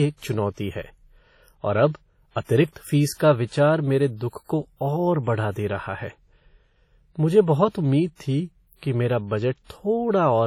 एक चुनौती है, और अब अतिरिक्त फ़ीस का विचार मेरे दुख को और बढ़ा दे रहा है। मुझे बहुत उम्मीद थी कि मेरा बजट थोड़ा और